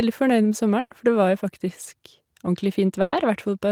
Veldig fornøyd med sommeren, for det var jo faktisk ordentlig fint vær, hvert fall på